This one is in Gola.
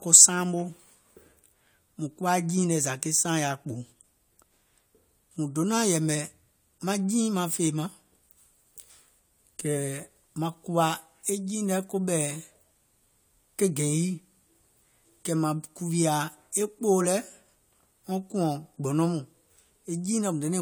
ko saaŋ moo mùŋ kuwa jìiŋ nɛ̀ tiŋ zȧ ke saaȧŋ yaȧ kpɔ̀ɔ̀, mùŋ donȧŋ yɛ̀mɛ̀ maŋ jìiìŋ maŋ fèemȧŋ, kɛ̀ mȧŋ kùwȧ e jìiìŋ nɛ̀ koɓɛ̀ ke gɛ̀ɛ̀ŋ yii kɛ̀ mȧŋ kùwìà e kpɔ̀ɔ̀ lɛ wɔŋ kùȧŋ gbɔnɔŋ mɔɔ̀ŋ, e jìiìŋ nɛ doiŋ nȧŋ